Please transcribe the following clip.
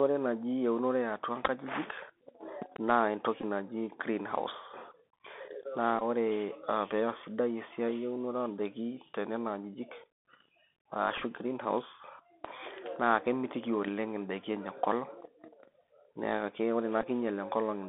eunore naji eunore yeatua nkajijik, naa entoki naji greenhouse. naa ore paa sidai eunore tenana ajijik arashu greenhouse naa kemitiki oleng, idaiki enya enkolong' amu kingial enkolong'